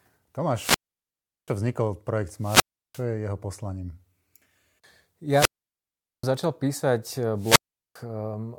Tomáš, vznikol projekt je jeho poslaním? Ja, začal písať eh, um,